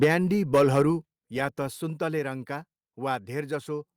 bandy बलहरू या त सुन्तले रङका वा धेरजसो